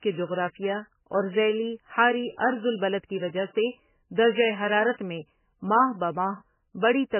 کے جغرافیہ اور ذیلی حاری عرض البلد کی وجہ سے درجہ حرارت میں ماہ بہ ماہ بڑی